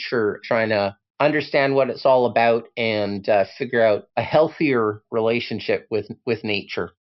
nature, trying to understand what it's all about and uh, figure out a healthier relationship with with nature.